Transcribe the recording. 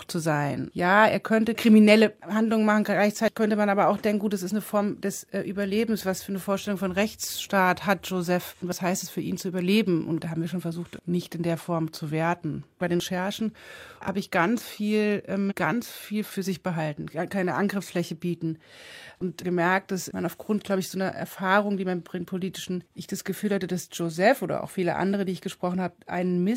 zu sein. Ja, er könnte kriminelle Handlungen machen. Gleichzeitig könnte man aber auch denken, gut, es ist eine Form des äh, Überlebens. Was für eine Vorstellung von Rechtsstaat hat Joseph? Und was heißt es für ihn zu überleben? Und da haben wir schon versucht, nicht in der Form zu werten. Bei den Recherchen habe ich ganz viel äh, mit ganz ganz viel für sich behalten, keine Angriffsfläche bieten. Und gemerkt, dass man aufgrund, glaube ich, so einer Erfahrung, die man bringt, politischen, ich das Gefühl hatte, dass Joseph oder auch viele andere, die ich gesprochen habe, ein